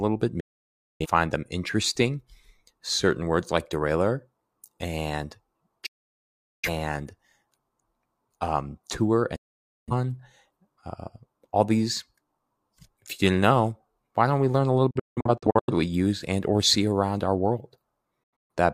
little bit. find them interesting. Certain words like derailleur and and um, tour and peloton. Uh, all these, if you didn't know, why don't we learn a little bit more about the words that we use and or see around our world? That